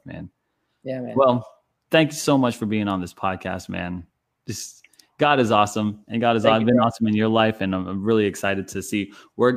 man. Yeah, man. Well, thank you so much for being on this podcast, man. Just God is awesome, and God has been awesome in your life, and I'm, I'm, really excited to see where